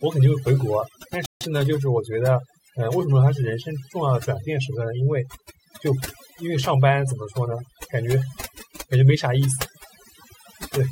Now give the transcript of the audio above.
我肯定会回国。但是呢，就是我觉得，呃，为什么它是人生重要的转变时刻呢？因为就因为上班怎么说呢，感觉感觉没啥意思。对，